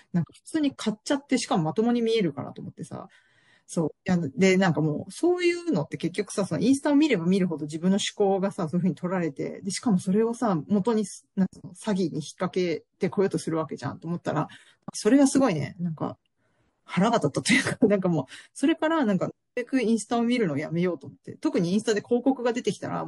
なんか普通に買っちゃって、しかもまともに見えるからと思ってさ、そう。いやで、なんかもう、そういうのって結局さ、そのインスタを見れば見るほど自分の思考がさ、そういうふうに取られて、で、しかもそれをさ、元にす、なんつうの、詐欺に引っ掛けてこようとするわけじゃんと思ったら、それがすごいね、なんか、腹が立ったというか、なんかもう、それからなんか、なるべくインスタを見るのをやめようと思って、特にインスタで広告が出てきたら、